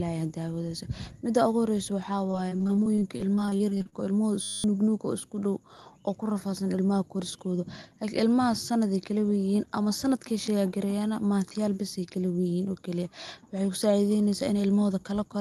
lagahelayaa dawadas. Mida uguhoresoo waxa waye mamoyinka ilmaha yaryarka ah iskunug ah oo iskudow oo kurafadsan ilmaha koriskoda, like ilmahas sanad ay kalaweynyihin ama sanadka ay sheyagreyan, manthyal bes ay kalaweynyihin oo kaliyaa , waxay kusacideynesaa in ilmahoda kalakorano,